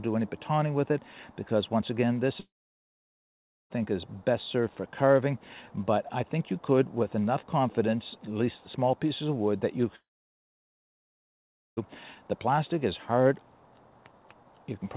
do any batoning with it because once again, this think is best served for carving, but I think you could with enough confidence, at least small pieces of wood that you could to. The plastic is hard you can